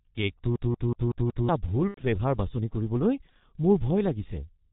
কে'কটোৰ এটা ভুল ফ্লেভাৰ বাছনি কৰিবলৈ মোৰ ভয় লাগিছে।